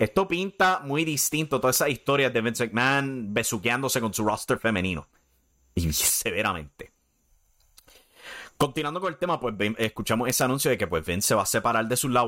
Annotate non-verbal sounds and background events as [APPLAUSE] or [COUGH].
esto pinta muy distinto todas esas historias de Vince McMahon besuqueándose con su roster femenino. [LAUGHS] Y severamente. Continuando con el tema, pues escuchamos ese anuncio de que pues Vince se va a separar de sus